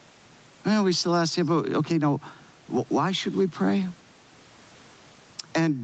we still ask, yeah, but okay, no, why should we pray? And